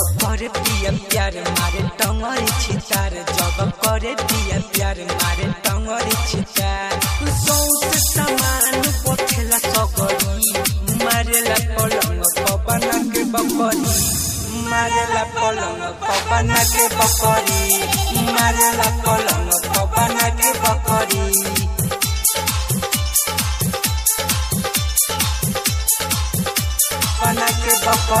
प्यारे मारे टंगई छी तोरे दिया प्यार मारे कंवर छिता सौंस सामान पोखेला सगरी मारेला पलंग पवन के बकरी मारेला पलंग पवन के बकरी मारेला पलंग पवन के बकरी पवन के